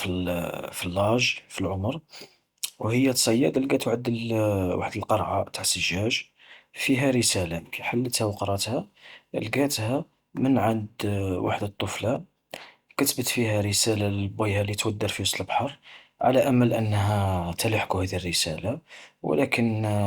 في في اللاج في العمر، و هي تصيد لقات وحد وحد القرعة تاع سجاج فيها رسالة، كي حلتها و قراتها، لقاتها من عد وحد الطفلة. كتبت فيها رسالة لبويها اللي يتودر في وسط البحر، على أمل أنها تلحقو هذه الرسالة، ولكن